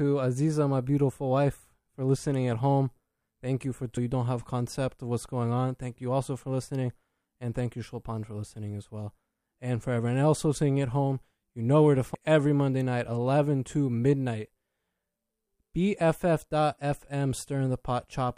to Aziza, my beautiful wife, for listening at home. Thank you for you don't have concept of what's going on. Thank you also for listening, and thank you Shulpan for listening as well. And for everyone else listening at home, you know where to find every Monday night, 11 to midnight. BFF.FM, stirring the pot, chop